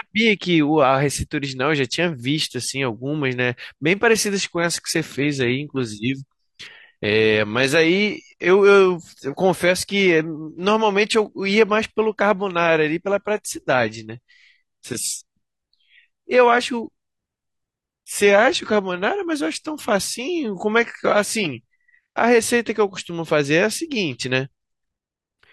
sabia que o- a receita original, eu já tinha visto, assim, algumas, né? Bem parecidas com essa que você fez aí, inclusive. É, mas aí, eu, eu- eu confesso que eh, normalmente eu ia mais pelo carbonara ali, pela praticidade, né? Cê Eu acho... Você acha o carbonara, mas eu acho tão facinho. Como é que... Assim, a receita que eu costumo fazer é a seguinte, né?